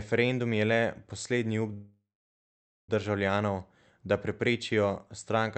Referendum je le poslednji up državljanov, da preprečijo